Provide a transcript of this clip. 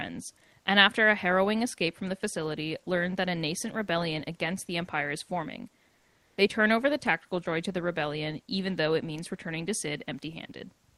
friends, and after a harrowing escape from the facility, learn that a nascent rebellion against the Empire is forming. They turn over the tactical droid to the rebellion, even though it means returning to Cid empty handed.